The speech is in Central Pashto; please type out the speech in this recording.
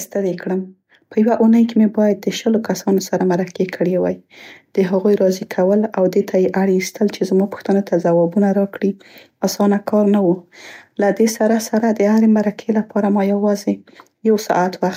ستړې کړم. په یوه اونۍ کې مې باید د شلو کسانو سره مرکې کړې وی. د هغوی راضي کول او دې ته یې اړ ایستل چې زما پوښتنو ته ځوابونه راکړي، اسانه کار نه و. له دې سره سره د هرې مرکې لپاره ما یوازې یو ساعت وخت